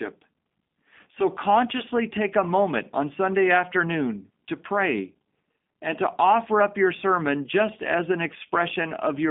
So consciously take a moment on Sunday afternoon to pray and to offer up your sermon just as an expression of your